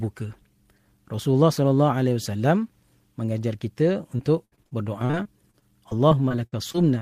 berbuka. Rasulullah sallallahu alaihi wasallam mengajar kita untuk berdoa, Allahumma laka